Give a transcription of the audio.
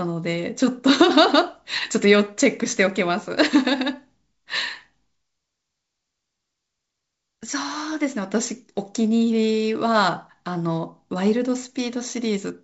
ので、ちょっと ちょっと要チェックしておきます。そうですね。私、お気に入りは、あの、ワイルドスピードシリーズ